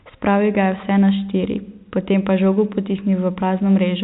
Spravil ga je vse na štiri, potem pa žogo potisnil v prazno mrežo.